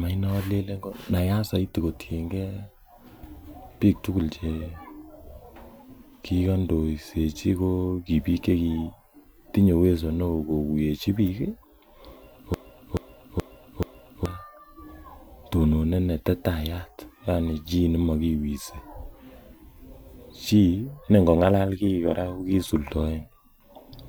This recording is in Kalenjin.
nalel konayat zaidi kotiengee biik tugul chekikondoisechi ko ki biik chekitinye[cs[ uwezo neo kokuisechi biik ako tononet netetayat yaani chii nemo kiwisi chii kora nengong'alal komokiwisi